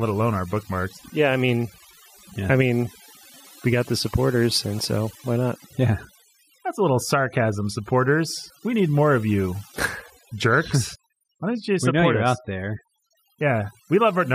let alone our bookmarks. Yeah, I mean, yeah. I mean, we got the supporters, and so why not? Yeah, that's a little sarcasm, supporters. We need more of you, jerks. Why don't you support we know you're us? out there? Yeah, we love our